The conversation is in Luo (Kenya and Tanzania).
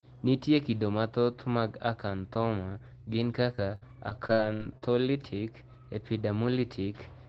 Nitiere kido mathotmag acanthoma, gin kaka "acantholytic", "epidermolytic",